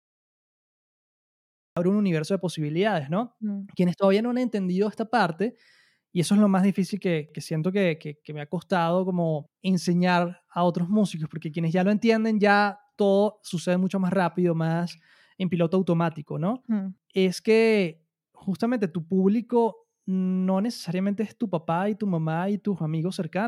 abre un universo de posibilidades, ¿no? Mm. Quienes todavía no han entendido esta parte, y eso es lo más difícil que, siento que, me ha costado como enseñar a otros músicos, porque quienes ya lo entienden, ya todo sucede mucho más rápido, más en piloto automático, ¿no? Mm. Es que justamente tu público no necesariamente es tu papá y tu mamá y tus amigos cercanos.